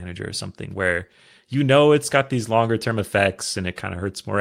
manager or something where you know it's got these longer term effects and it kind of hurts